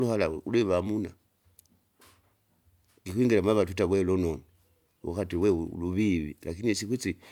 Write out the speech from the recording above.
ndoluluharawe kuliwu amuna. Ikwingira amava twita we lunonu, wakati we uluvivi lakini isiku siki